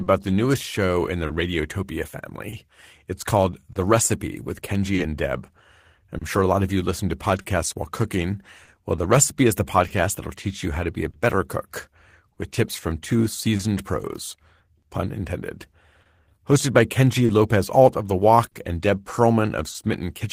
about the newest show in the Radiotopia family. It's called The Recipe with Kenji and Deb. I'm sure a lot of you listen to podcasts while cooking. Well, The Recipe is the podcast that'll teach you how to be a better cook with tips from two seasoned pros, pun intended. Hosted by Kenji Lopez Alt of The Wok and Deb Perelman of Smitten